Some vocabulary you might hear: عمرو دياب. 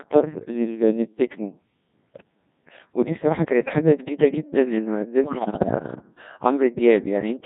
اكتر لل- للتكنو ودي الصراحة كانت حاجة جديدة جدا انه يقدمها عمرو دياب يعني انت